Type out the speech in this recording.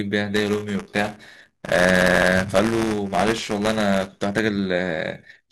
بيها هديه لامي وبتاع آه فقال له معلش والله انا كنت محتاج ال-